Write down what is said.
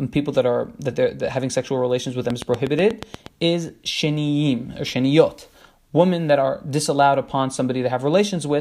um, people that are that they're that having sexual relations with them is prohibited is sheniyim or sheniyot, women that are disallowed upon somebody to have relations with